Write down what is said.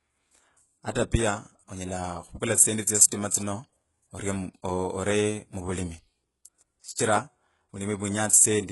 ata pia onyala khumvukula tsisendi tsya stima tsino arye ove muvulimi shichira vulimii vwinya tsisendi